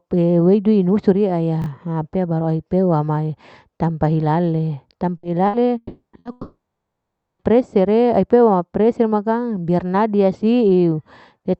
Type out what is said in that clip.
wape weudu nusuri peaya, ha pea baru tanpa hilale laku freser'e, freser ma kang biar nadia siu